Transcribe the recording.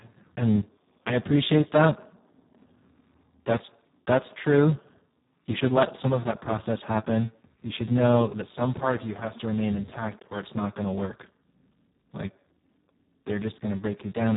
And I appreciate that. That's that's true you should let some of that process happen. You should know that some part of you has to remain intact or it's not going to work. Like they're just going to break you down